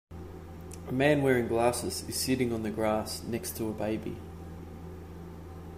A man wearing glasses is sitting on the grass next to a baby.